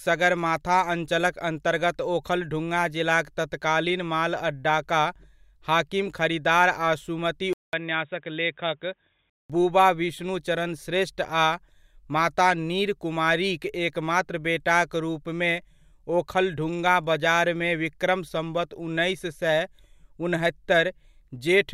सगरमाथा अञ्चलक अन्तर्गत ओखलढुंगा जिलाक तत्कालीन मालअड्डाका हाकिम खरिदार आ सुमति उपन्यासक लेखक बुबा विष्णुचरण श्रेष्ठ आ माता नीरकुमारीक एकमात्र बेटाक रूपमे ओखलढुंगा बजारमे विक्रम सम्वत् उन्नैस सए उनहत्तरि, जेठ